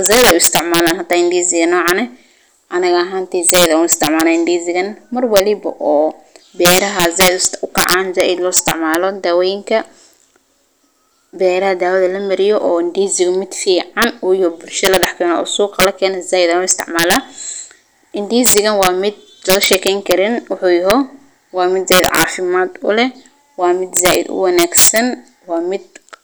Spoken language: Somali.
u cawiya aniga ahan said aya u isticmala mar walibo beeraha u kacan beeraha dawadha lamariyo oo indisiga u kamiid yoho suqa lakeno said ayan u isticmala, indisigan waa mid laga shekeyni karin wuxu u yaho waa mid cafimaad uleh waa mid said u wanagsan